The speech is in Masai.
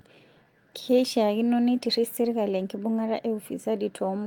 Keishaakino nitirish sirkali enkibung'ata e ufisadi too